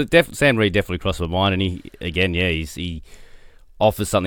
def- Sam Reid definitely crossed my mind, and he again, yeah, he's he offers something